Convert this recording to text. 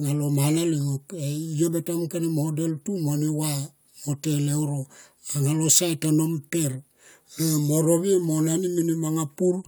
alo mana leng ok yo yo beta mung kone mo deltu mo ne va mo ne te e leuro. Anga lo sait ano mper. Mo rovie mo nani mene manga pur